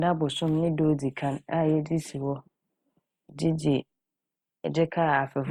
bosoom no ne da odzi kan a yɛdze si hɔ dze dzi dze kae afe